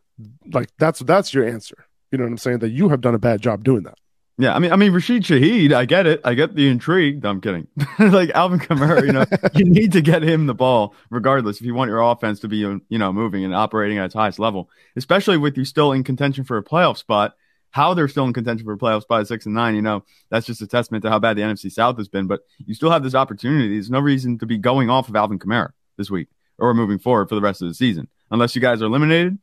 like that's that's your answer. You know what I'm saying? That you have done a bad job doing that. Yeah, I mean, I mean, Rashid Shaheed, I get it. I get the intrigue. No, I'm kidding. like Alvin Kamara, you know, you need to get him the ball regardless if you want your offense to be, you know, moving and operating at its highest level, especially with you still in contention for a playoff spot. How they're still in contention for a playoff spot at six and nine, you know, that's just a testament to how bad the NFC South has been. But you still have this opportunity. There's no reason to be going off of Alvin Kamara this week or moving forward for the rest of the season unless you guys are eliminated.